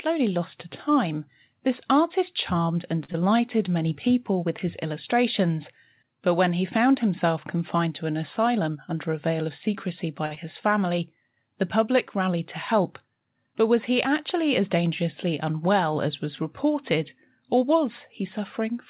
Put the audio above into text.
slowly lost to time, this artist charmed and delighted many people with his illustrations but when he found himself confined to an asylum under a veil of secrecy by his family, the public rallied to help. But was he actually as dangerously unwell as was reported, or was he suffering